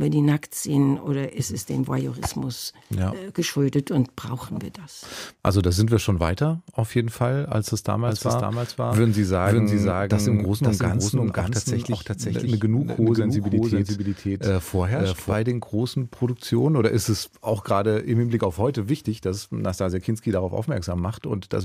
wir die Nacktszenen oder ist es dem Voyeurismus ja. Äh, geschuldet und brauchen wir das? Also da sind wir schon weiter auf jeden Fall, als es damals war. Würden Sie sagen, dass im Großen und Ganzen auch tatsächlich eine, eine genug hohe Sensibilität äh, vorherrscht bei den großen Produktionen? Oder ist es auch gerade im Hinblick auf heute wichtig, dass Nastasia Kinski darauf aufmerksam macht und dass